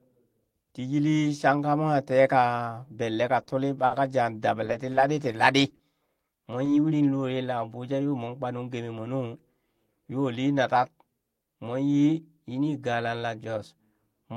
tii yilli shanka mwa teka bellee ka tuli ɓaka jah dabalee ti laɗii ti laɗii, moon uri lo yel la abuja yoo mon kpat nungeemee nu yoo lee natat mon yi ni gala la jos